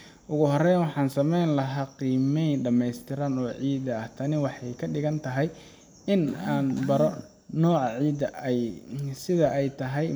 ugu horreyn waxaan sameyn lahaa qiimeyn dhameystiran waa ciid ah tani waxay ka dhigan tahay in aan baro noocida ay sida ay tahay